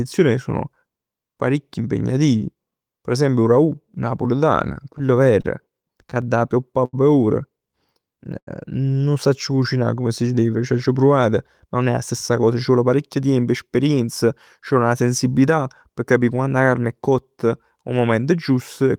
tradizione che sono parecchio impegnativi. Per esempio 'o ragù napulitan, chill ver, che adda pappulià p' ore. N- nun 'o sacc cucinà come si deve, c'aggia pruvat, ma nun è 'a stessa cosa, c' vò parecchj tiemp, esperienz, c' vò 'a sensibilità p' capì quann 'a carne è cotta 'o mument giust,